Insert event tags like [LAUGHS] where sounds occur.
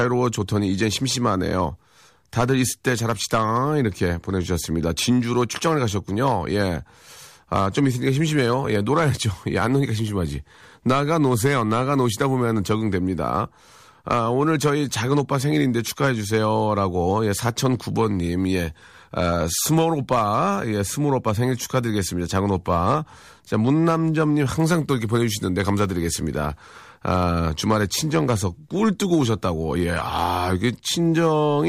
자유로워 좋더니 이젠 심심하네요. 다들 있을 때 잘합시다. 이렇게 보내주셨습니다. 진주로 출장을 가셨군요. 예. 아, 좀 있으니까 심심해요. 예, 놀아야죠. [LAUGHS] 예, 안 노니까 심심하지. 나가 노세요. 나가 노시다 보면 적응됩니다. 아, 오늘 저희 작은 오빠 생일인데 축하해주세요. 라고, 예, 4009번님, 예. 아, 스몰 오빠, 예, 스몰 오빠 생일 축하드리겠습니다. 작은 오빠. 자, 문남점님 항상 또 이렇게 보내주시는데 감사드리겠습니다. 아, 주말에 친정 가서 꿀 뜨고 오셨다고. 예, 아, 이게 친정이